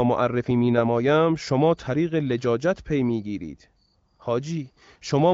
معرفی می نمایم شما طریق لجاجت پی می گیرید حاجی شما